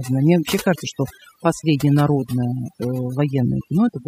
разное. Мне вообще кажется, что последнее народное э, военное кино — это был